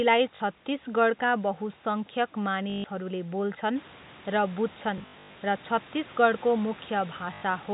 छत्तिसगढका बहुसङ्ख्यक मानिसहरूले बोल्छन् र बुझ्छन् र छत्तिसगढको मूख्य भाषा